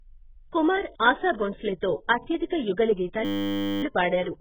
కుమార్ ఆశా భోంస్లేతో అత్యధిక యుగళగీతాలు పాడారు.